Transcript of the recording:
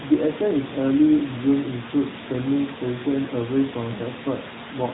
did action is early June include turning patient away from wards